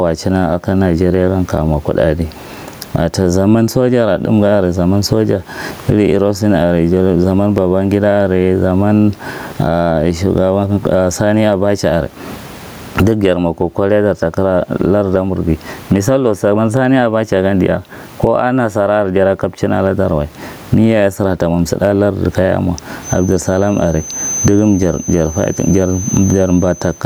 wawachin a nigeria g aka mwa kudi adi. Nta zaman sojara damga are zaman soja iri irosin, zaman babangida are, zaman shugabam sani, abatcha are dak jar mwa kwakwaradar takin lardamur ga, misalo zaman sani abacha gan diya, ko a nasara are jada kapechion aladar wa. mi yaye sira ta mwa msiɗa a larda kaya mwa. Abdusalam are, daga jar mba takara